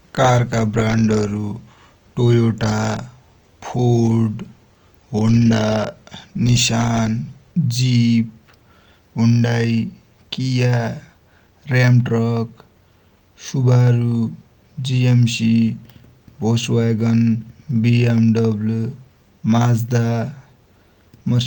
कारका ब्राण्डहरु Toyota, Ford, Honda, Nissan, Jeep, Hyundai, Kia, र्याम्रक, Subaru, GMC, Volkswagen, BMW, Mazda,